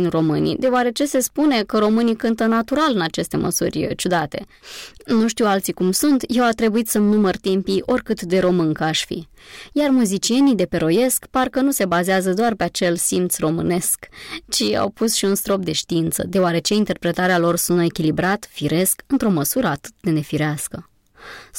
românii, deoarece se spune că românii cântă natural în aceste măsuri ciudate. Nu știu alții cum sunt, eu a trebuit să-mi număr timpii oricât de româncă aș fi. Iar muzicienii de peroiesc parcă nu se bazează doar pe acel simț românesc, ci au pus și un strop de știință, deoarece interpretarea lor sună echilibrat, firesc, într-o măsură atât de nefirească.